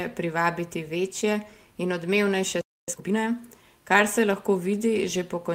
privabiti večje in odmevnejše skupine, kar se lahko vidi že po